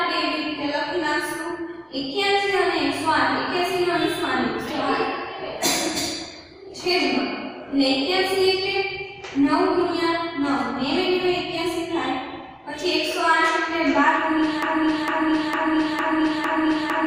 એટલે એક્યાસી એટલે નવ ગુણ્યા નવ નેવે એક્યાસી થાય પછી એકસો આઠ એટલે બાર ગુણ્યા